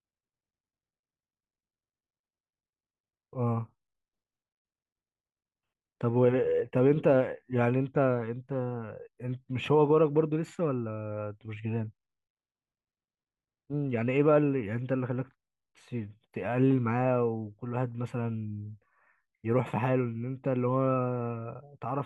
اه طب و... طب انت يعني انت انت انت مش هو جارك برضو لسه ولا انت مش جيران؟ مم، يعني ايه بقى اللي يعني انت اللي خلاك تس- تقلل معاه وكل واحد مثلا يروح في حاله ان انت اللي هو تعرف